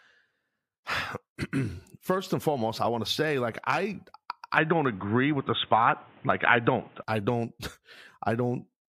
first and foremost, I want to say, like, I, I don't agree with the spot. Like, I don't, I don't, I don't.